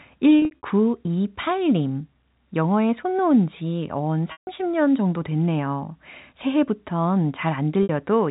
1928님. 영어에 손 놓은 지 언 30년 정도 됐네요. 새해부턴 잘 안 들려도